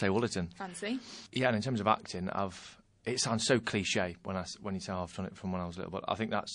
say Wollaton. Fancy. Yeah, and in terms of acting, I've it sounds so cliche when I when you say oh, I've done it from when I was little, but I think that's